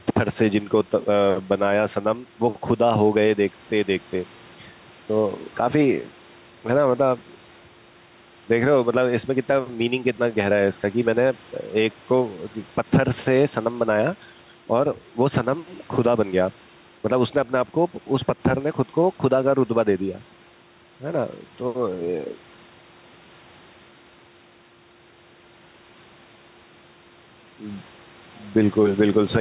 पत्थर से जिनको त, अ, बनाया सनम वो खुदा हो गए देखते देखते तो काफी है ना मतलब देख रहे हो मतलब इसमें कितना मीनिंग कितना गहरा है इसका कि मैंने एक को पत्थर से सनम बनाया और वो सनम खुदा बन गया मतलब उसने अपने आप को उस पत्थर ने खुद को खुदा का रुतबा दे दिया है ना तो ए, बिल्कुल बिल्कुल